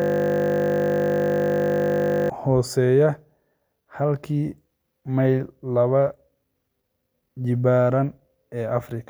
hooseeya halkii mayl laba jibaaran ee Afrika?